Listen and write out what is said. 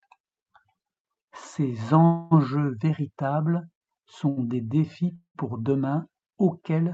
Ces enjeux véritables sont des défis pour demain auxquels